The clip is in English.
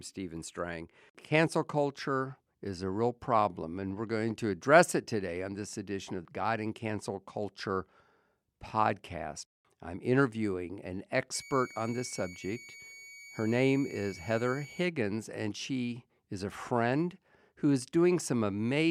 Stephen Strang. Cancel culture is a real problem, and we're going to address it today on this edition of God and Cancel Culture podcast. I'm interviewing an expert on this subject. Her name is Heather Higgins, and she is a friend who is doing some amazing